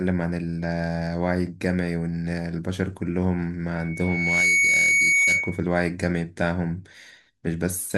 عن الوعي الجمعي وان البشر كلهم عندهم وعي ج- بيتشاركوا في الوعي الجمعي بتاعهم مش بس